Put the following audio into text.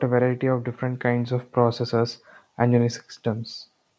a variety of different kinds of processors and Unix systems.